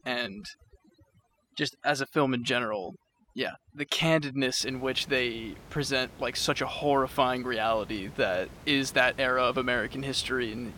and just as a film in general, yeah, the candidness in which they present like such a horrifying reality that is that era of American history and